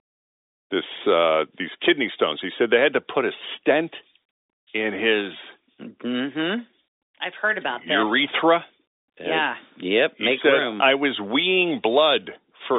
this, uh, these kidney stones. He said they had to put a stent in his. Mm-hmm. I've heard about this. urethra yeah. Yep. He make said, room. I was weeing blood for